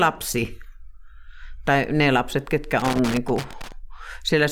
lapsi tai ne lapset, ketkä on niin kuin siellä